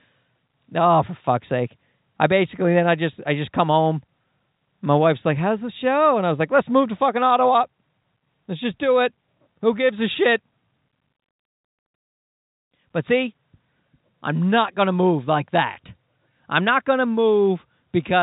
Oh, for fuck's sake. I basically then I just I just come home. My wife's like, "How's the show?" And I was like, "Let's move to fucking Ottawa. Let's just do it. Who gives a shit?" But see, I'm not going to move like that. I'm not going to move because